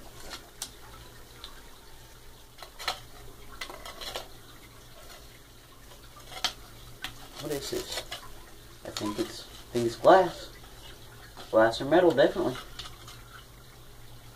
this is. I think it's I think it's glass. Glass or metal, definitely.